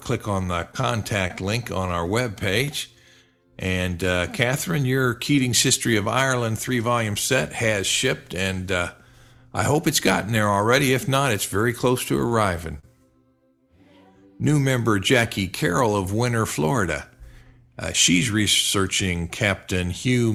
click on the contact link on our webpage. And uh, Catherine, your Keating's History of Ireland three volume set has shipped, and uh, I hope it's gotten there already. If not, it's very close to arriving new member Jackie Carroll of Winter, Florida. Uh, she's researching Captain Hugh